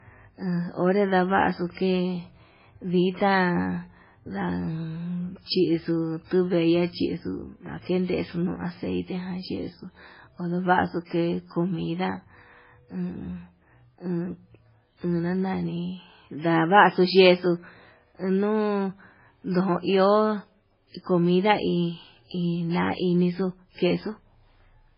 onre ndavaxu ke'e ditá nachixu tuveña yexuu ndaken texon aceite nayexu onduvaxu ke'e comida an an una nani, ndavaxuu yexuu anuu ndo iho comida hina inixu queso.